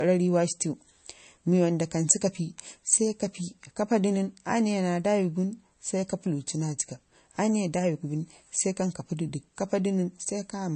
arari wa ci tunu mi wanda kancu ka pii ka padi nən aa niya naa dawi ci nən, sai ka pallu ci naa jəggab aniya dawi gu bin jai kan ka piidu dək ka padu dək nən sai kami